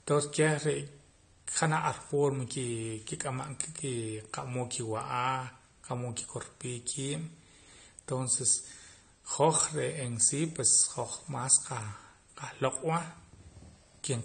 toons keh re' janaj ar forma kik'amam ka ki qa'mood ki'wa'a qa'mood nkikorpii kiib' tonses hoj re'ee en si pues hoj mas qah qahloq'wa ke